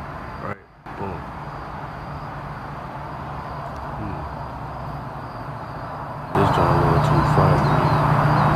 Right, boom. Hmm. This joint a little too far.